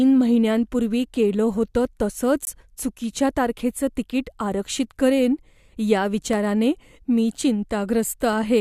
महिन्यांपूर्वी केलं होतं तसंच चुकीच्या तारखेचं तिकीट आरक्षित करेन या विचाराने मी चिंताग्रस्त आहे.